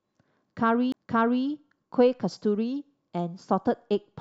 curry Kueh Kasturi and Salted Egg